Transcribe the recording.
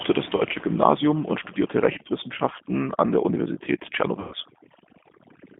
das deutsche Gymnasium und studierte Rechtswissenschaften an der Universität Czernowitz.